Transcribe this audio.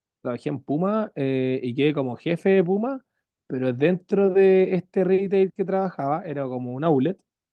trabajé en Puma eh, y quedé como jefe de Puma, pero dentro de este retail que trabajaba, era como un outlet,